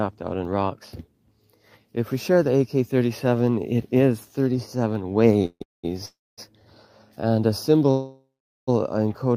mapped out in rocks. If we share the AK 37, it is 37 ways and a symbol encoded